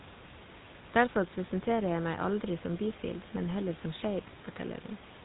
Derfor presenterer jeg meg aldri som bifil, men heller som skeiv , forteller hun.